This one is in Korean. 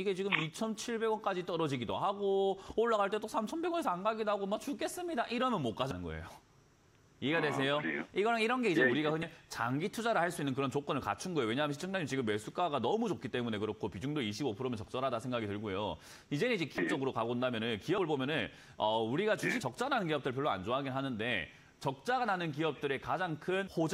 이게 지금 2,700원까지 떨어지기도 하고 올라갈 때 또 3,100원에서 안 가기도 하고 막 죽겠습니다 이러면 못 가져가는 거예요. 이해가 아, 되세요? 아, 이거는 이런 게 이제 예, 예, 우리가 흔히 장기 투자를 할 수 있는 그런 조건을 갖춘 거예요. 왜냐하면 시청자님 지금 매수가가 너무 좋기 때문에 그렇고 비중도 25%면 적절하다 생각이 들고요. 이제는 이제 기업 쪽으로 예, 예. 가본다면은 기업을 보면은 어, 우리가 주식시장에서 적자 나는 기업들 별로 안 좋아하긴 하는데 적자가 나는 기업들의 가장 큰 호재가